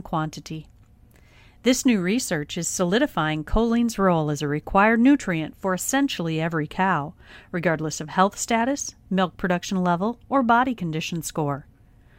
quantity. This new research is solidifying choline's role as a required nutrient for essentially every cow, regardless of health status, milk production level, or body condition score.